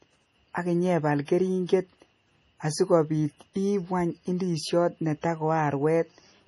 ak inyebal keringet asigobiit iibu anyun ndisyoot netago arweet